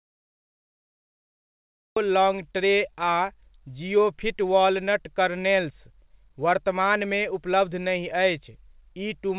कूल long tray आ Ziofit walnut kernels वर्तमानमे उपलब्ध नहि अछि, ई